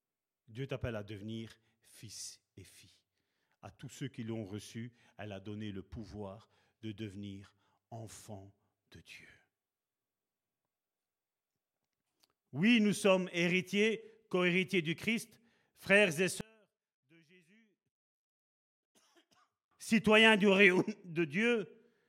Dieu t'appelle à devenir fils et fille. À tous ceux qui l'ont reçu, elle a donné le pouvoir de devenir enfant de Dieu. Oui, nous sommes héritiers, cohéritiers du Christ, frères et sœurs de Jésus, citoyens du royaume de Dieu,